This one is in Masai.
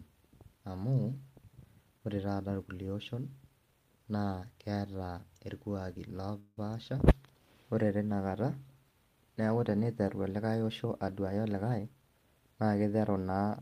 amu ore taata irkulie oshon nakeata irkuaki oopasha ore tinakata neaku teniteru likae osho aduaya likae nakiteru naa